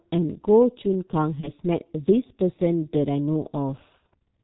and Goh Choon Kang has met this person that I know of